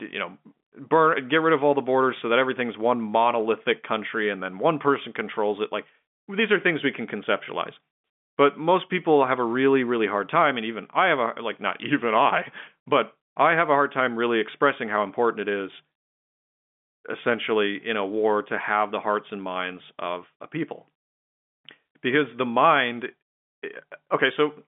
to you know burn get rid of all the borders so that everything's one monolithic country and then one person controls it. Like these are things we can conceptualize. But most people have a really, really hard time, and even I have a like not even I, but I have a hard time really expressing how important it is, essentially in a war, to have the hearts and minds of a people, because the mind. Eh, okay, so